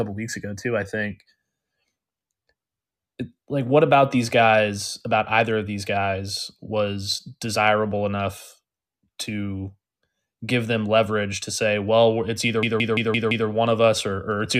couple weeks ago too. I think. It, like, what about these guys? About either of these guys was desirable enough to give them leverage to say, well, it's either one of us or, or it's